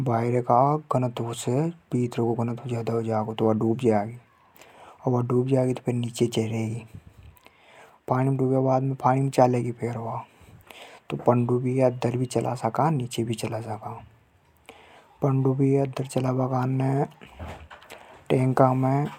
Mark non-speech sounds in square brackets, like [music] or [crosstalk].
हो जागो तो वा डूब जागी। पनडुब्बी पानी में अंदर चला सका। पनडुब्बी पानी के ऊपर भी चला सका। [hesitation] पनडुब्बी ऊपर भी चला सका और